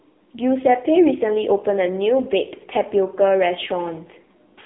Giuseppe recently opened a new Baked Tapioca restaurant